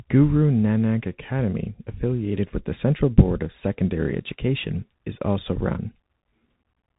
Guru Nanak Academy, affiliated with the Central Board of Secondary Education, is also run.